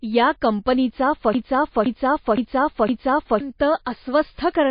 या कंपनीचा अत्यंत अस्वस्थ